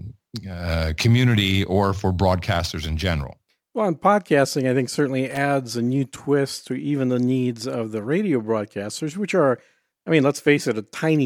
uh, community or for broadcasters in general. Well, and podcasting, I think, certainly adds a new twist to even the needs of the radio broadcasters, which are I mean, let's face it, a tiny